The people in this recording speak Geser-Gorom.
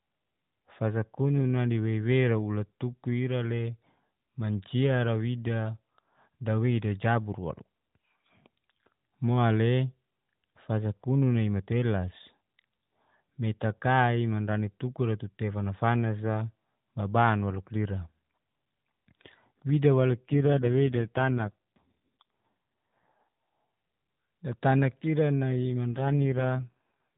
fasakununa diweiwera ulat'tuku ira'le mancira wida dawi'da jabur walo. Moa'le fasakununa'i matelas metaka'i manrani tukuratu'te fana-fanas'a maban walo ira. Wida walo ira dawei datanak, datanak ira nai manrani'ra